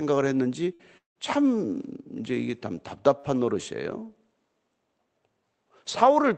생각을 했는지 참 이제 이게 참 답답한 노릇이에요. 사울을